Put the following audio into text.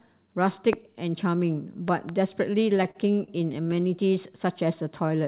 rustic and charming but desperately lacking in amenities such as a toilet